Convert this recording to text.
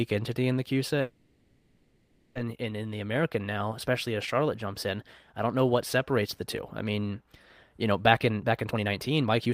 entity in the CUSA and, and in the American now especially as Charlotte jumps in I don't know what separates the two I mean you know, back in back in 2019, Mike